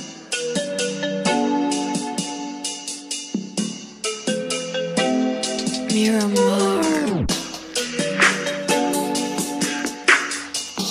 Miramar.